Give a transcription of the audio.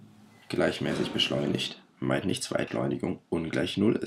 Gleichmäßig beschleunigt meint nichts weiteres, Beschleunigung ungleich Null